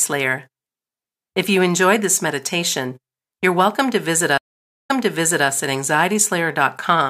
Slayer. If you enjoyed this meditation, you're welcome to visit us at anxietyslayer.com,